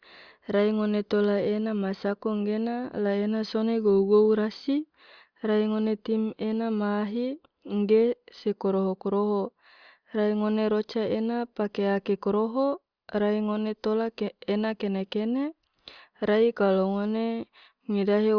rai ngone tola ena ma sako ngena la ena sone gou-gou rasi, rai ngone tim ena ma ahi ngge se koroho-koroho, rasi ngone roca ena pake ake koroho, rai ngone tola ke ena kene-kene, rai kalo ngone ngidahe